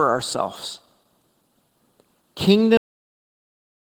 ourselves. Kingdom